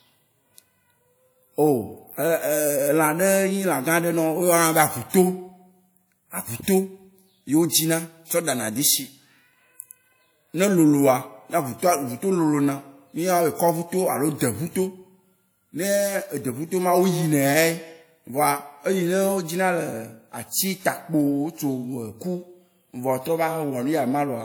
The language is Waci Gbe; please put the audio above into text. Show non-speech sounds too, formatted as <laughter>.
<hesitation> elã ɖe nyi lã gã ɖe nawó. Wó yɔ na be aʋuto. Aʋuto ye wó dzi na tsɔ ɖa na deshi. Ne e loloa, ne aʋutoa aʋuto lolo na, mi yɔ na be kɔʋuto alo deʋuto. Ne- edeʋuto ma, wó yiyi na yea ye. Vɔa eyi ne wó dzi na le atsi takpo yi wó tsɔ be ku vɔa trɔ va